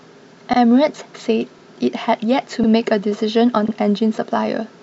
emirates said it had yet to make a decision on engine supplier